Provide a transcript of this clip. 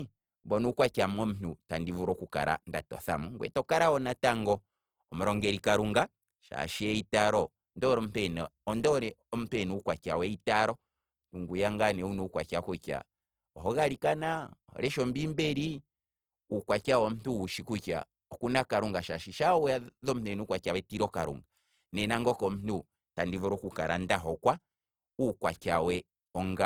mbono uukwatya mo'mntu tandi vulu oku kala nda totha mo, ngwee tokala natango omulongeli kalunga shaashi eyi taalo, ondo ondoole omuntu ena uukwatya weyi taalo, ngwiya ngaa wuna uukwatya kutya oho galikana oho lesha ombiimbeli, uukwatya womutu wutyi kutya okuna kalunga, shaashi ngoo wadha omuntu ena uukwatya wetilo kalunga, nena ngoka omuntu te vulu oku kala nda hokwa uukwatya we onga